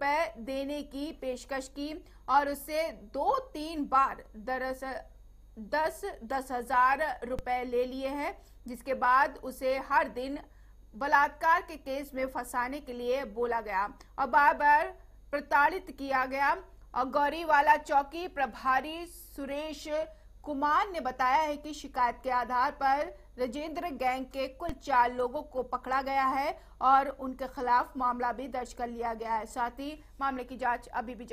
रुपए देने की पेशकश की और उससे दो तीन बार दरअसल दस दस हजार रुपए ले लिए हैं जिसके बाद उसे हर दिन बलात्कार के केस में फंसाने के लिए बोला गया और बार बार प्रताड़ित किया गया और गौरीवाला चौकी प्रभारी सुरेश कुमार ने बताया है कि शिकायत के आधार पर राजेंद्र गैंग के कुल चार लोगों को पकड़ा गया है और उनके खिलाफ मामला भी दर्ज कर लिया गया है साथ ही मामले की जांच अभी भी